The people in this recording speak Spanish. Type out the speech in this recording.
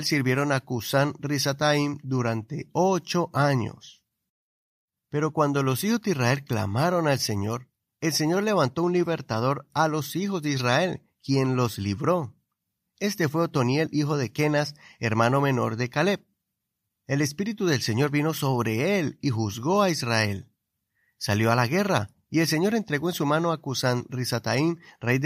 sirvieron a Cusán Rizataim durante ocho años. Pero cuando los hijos de Israel clamaron al Señor, el Señor levantó un libertador a los hijos de Israel, quien los libró. Este fue Otoniel, hijo de Kenas, hermano menor de Caleb el Espíritu del Señor vino sobre él y juzgó a Israel. Salió a la guerra, y el Señor entregó en su mano a Cusán Rizataín, rey de